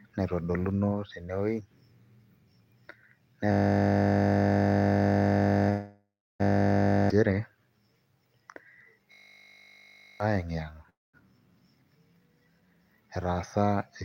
naitodoluno tenewueji naa nchere aayang'iyang'a etaasa